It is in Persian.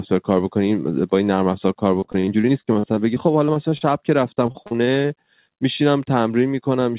کار بکنی با این نرم افزار کار بکنی اینجوری نیست که مثلا بگی خب حالا مثلا شب که رفتم خونه میشینم تمرین میکنم